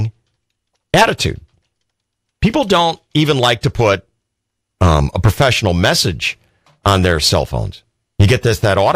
attitude. People don't even like to put um, a professional message on their cell phones. You get this, that